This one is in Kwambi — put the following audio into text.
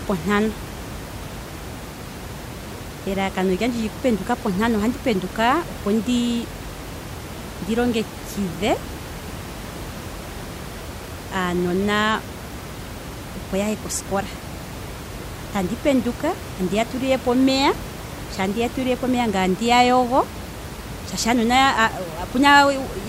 pontano, elalakano lyandje lyoku penduka pontano ohandi penduka opo ndi, ndi longekidhe aanona opo yahe kosikola, tandi penduka, andiya tulilepo omeya, shampa ndeya tu lilepo omeya ngaye andiya yogo, shaashi aanona opena